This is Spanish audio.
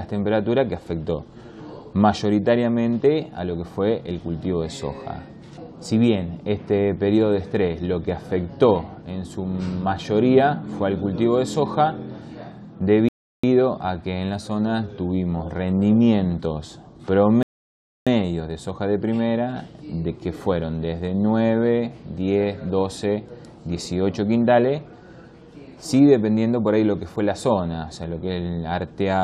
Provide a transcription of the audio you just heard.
temperaturas que afectó mayoritariamente a lo que fue el cultivo de soja. Si bien este periodo de estrés lo que afectó en su mayoría fue al cultivo de soja, debido a que en la zona tuvimos rendimientos promedios de soja de primera de que fueron desde 9, 10, 12, 18 quintales Sí, dependiendo por ahí lo que fue la zona, o sea, lo que es Arteaga,